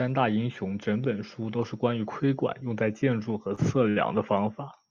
山大英雄整本书都是关于窥管用在建筑和测量的方法。